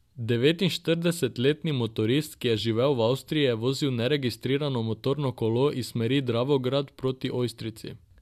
Devetinštiridesetletni motorist, ki je živel v Avstriji, je vozil neregistrirano motorno kolo iz smeri Dravograda proti Ojstrici.